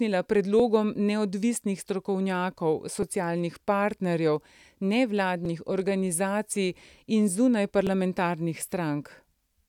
predlogom neodvisnih strokovnjakov, socialnih partnerjev, nevladnih organizacij in zunajparlamentarnih strank.